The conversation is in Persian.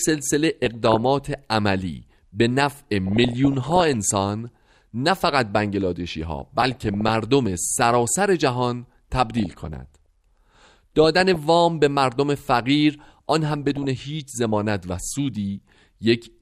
سلسله اقدامات عملی به نفع میلیون ها انسان نه فقط بنگلادشی ها بلکه مردم سراسر جهان تبدیل کند دادن وام به مردم فقیر آن هم بدون هیچ زمانت و سودی یک